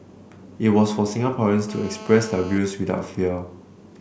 it was for Singaporeans to express their views without fear